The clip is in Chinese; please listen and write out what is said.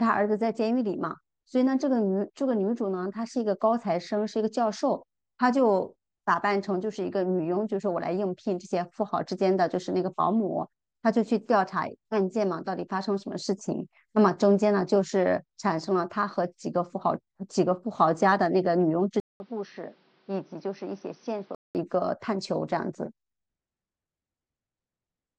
她儿子在监狱里嘛，所以呢，这个女这个女主呢，她是一个高材生，是一个教授，她就打扮成就是一个女佣，就是我来应聘这些富豪之间的就是那个保姆。他就去调查案件嘛，到底发生什么事情。那么中间呢，就是产生了他和几个富豪、几个富豪家的那个女佣之间的故事，以及就是一些线索的一个探求，这样子。